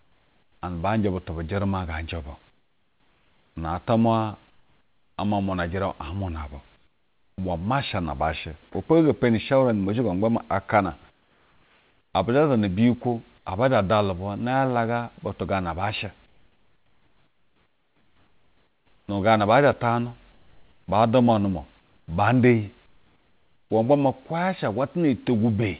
and aba nje butu bu jerumo ngaa nje bu na atwamwa ma nmuna jerumo aa muna bu iwe masha na baa she upo. Ibe po ngee ge reni ushwuwa na umozhigo ma gba maa akana ebi zhe azana biyikwo aba zha a dali bwa na yalaga butu gaa na bas she. Nu gaa na baa zha tahajnu baa duma n-ndumwa, bandaiyi wa jba maa kwo yaa she agwatana hi togwo beyi